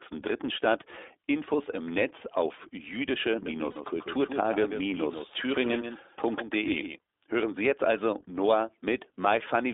statt. Infos im Netz auf jüdische-kulturtage-thüringen.de. Hören Sie jetzt also Noah mit My Funny